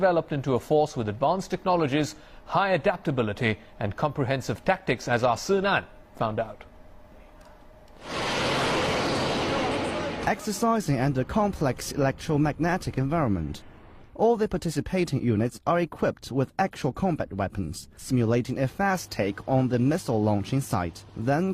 developed into a force with advanced technologies, high adaptability, and comprehensive tactics, as our Sunan found out. Exercising under complex electromagnetic environment, all the participating units are equipped with actual combat weapons, simulating a fast take on the missile launching site, then